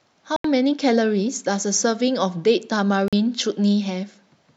How Many Calories Does A Serving of Date Tamarind Chutney Have